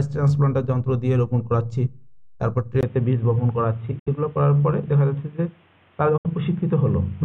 transplanter যন্ত্র দিয়ে রোপণ করাচ্ছি তারপর ট্রেতে বীজ বপন করাচ্ছি এগুলো করার পরে দেখা যাচ্ছে যে তারা যখন প্রশিক্ষিত হলো